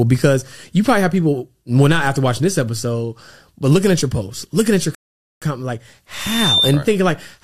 because you probably have people, well, not after watching this episode, but looking at your posts, looking at your comment, like how, and right. thinking like,